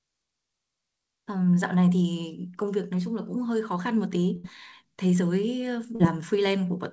Ờm, dạo này thì công việc nói chung là cũng hơi khó khăn một tí. Thế giới ờ, làm freelance của bọn